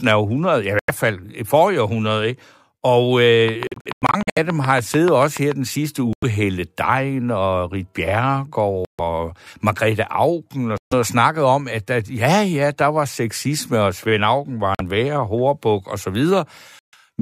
af århundredet, ja, i hvert fald forrige århundrede, ikke? Og øh, mange af dem har siddet også her den sidste uge, Helle Dein og Rit Bjerregaard og Margrethe Augen og noget, og snakket om, at der, ja, ja, der var sexisme, og Svend Augen var en værre, hårbuk og så videre.